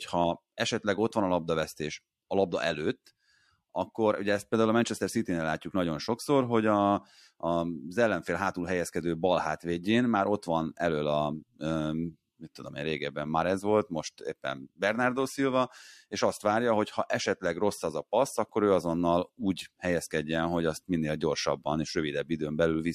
hogyha esetleg ott van a labdavesztés a labda előtt, akkor ugye ezt például a Manchester City-nél látjuk nagyon sokszor, hogy a, a, az ellenfél hátul helyezkedő bal hátvédjén már ott van elől a, ö, mit tudom én, régebben már ez volt, most éppen Bernardo Silva, és azt várja, hogy ha esetleg rossz az a passz, akkor ő azonnal úgy helyezkedjen, hogy azt minél gyorsabban és rövidebb időn belül